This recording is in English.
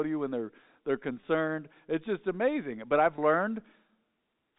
to you when they're, they're concerned. It's just amazing. But I've learned